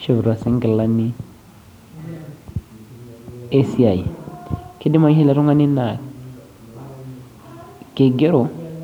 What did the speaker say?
neishopito sii inkilani esiai, keidimayu ele tung'ani naa keigero,